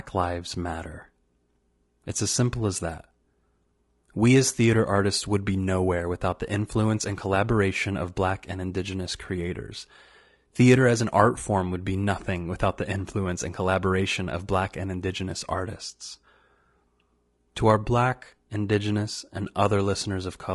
Lives Matter. It's as simple as that. We as theater artists would be nowhere without the influence and collaboration of Black and Indigenous creators. Theater as an art form would be nothing without the influence and collaboration of Black and Indigenous artists. To our Black, Indigenous, and other listeners of